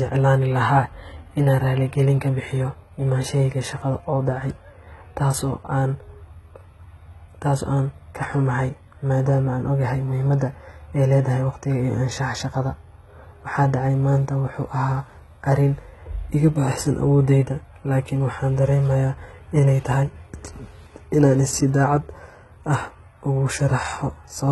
jeclaan lahaa inaan raali gelin ka bixiyo imaanshahayga shaqada oo dhacay, taas oo aan ka xumahay, maadaama aan ogahay muhiimadda ay leedahay waqtiga iyo anshaxa shaqada. Waxa dhacay maanta wuxuu ahaa arrin iga baxsan awooddayda, laakiin waxaan dareemayaa in ay tahay inaan si daacad ah ugu sharaxo